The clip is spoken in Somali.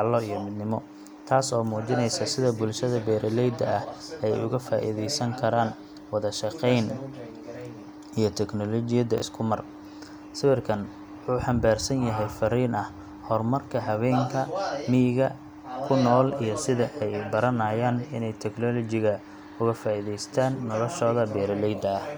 iyo midnimo, taas oo muujinaysa sida bulshada beeraleyda ah ay uga faa’iideysan karaan wada shaqeyn iyo teknoolojiyad isku mar. Sawirkan wuxuu xambaarsan yahay farriin ah horumarka haweenka miyiga ku nool iyo sida ay u baranayaan inay tiknoolajiga uga faa’iidaystaan noloshooda beeraleyda